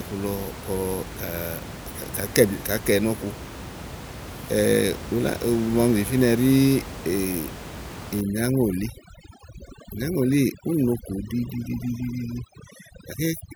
iku lɔ kɔ ulánì màa ɔmi zì fínɛ ɖi ìnyàŋòlí, ìnyáŋòlíì únì nòo kù ɖiɖiɖiɖi gàké